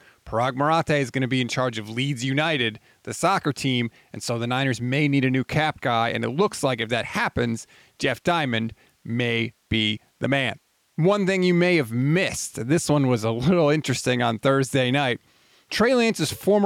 Paraag Marathe is going to be in charge of Leeds United, the soccer team, and so the Niners may need a new cap guy. And it looks like if that happens, Jeff Diamond may be the man. One thing you may have missed this one was a little interesting on Thursday night. Trey Lance's former